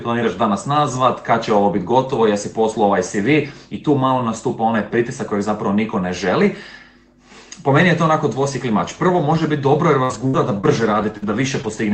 planiraš danas nazvat, kad će ovo biti gotovo, jesi poslao ovaj CV i tu malo nastupa onaj pritisak kojeg zapravo niko ne želi. Po meni je to onako dvosikli mač. Prvo može biti dobro jer vas gura da brže radite, da više postignete,